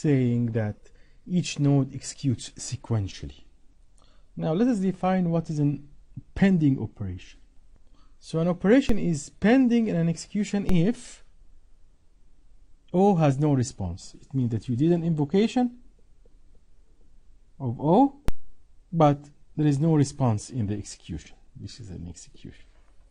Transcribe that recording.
saying that each node executes sequentially. Now let us define what is an pending operation. So an operation is pending in an execution if O has no response. It means that you did an invocation of O, but there is no response in the execution. This is an execution.